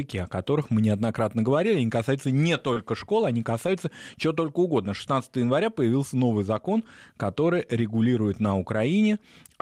о которых мы неоднократно говорили, они касаются не только школ, они касаются чего только угодно. 16 января появился новый закон, который регулирует на Украине